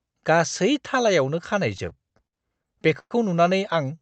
गासै थालायावनो खानाइजोब। बेखौ नुनानै आं